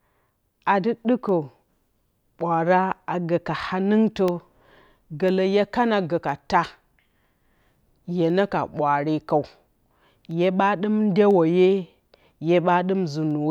adɨ ɗǝkǝ ɓwaara agǝ ka hanɨngtǝ gǝkɨlǝ hye kana gǝ ka taa hyena ka bwaare kǝu hyeɓa ɗɨm mdewoye hyeɓa ɗɨm nji